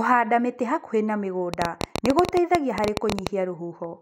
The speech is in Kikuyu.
Kũhanda mĩti hakuhĩ na mĩgunda nĩgũteithagia harĩ kũnyihia rũhuho.